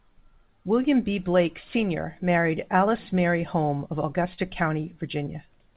William B. Blake, Senior married Alice Mary Home, of Augusta County, Virginia.